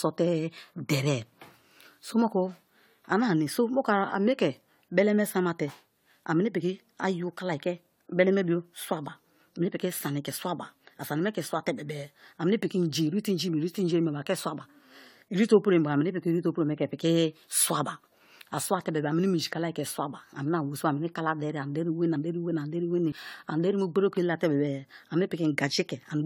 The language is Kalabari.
sote derie so moku ana ni so moku amieke beleme samate ameni piki ayo kalai ke beleme bo swaba, a sanime ke swate bebe-e ameni piki inji inete-inji emi bebe-e ake swaba, irete-opuro emi bebe-e ameni piki irete opuro me ke piki swaba a swate bebe-e a meni minji kalai ke swaba ameni ani werisoba ani meni kala dari, ani dariweni, deri weni, dariweni ani dari mu gboru okay late-e bebe-e a meni piki ingaji ke ani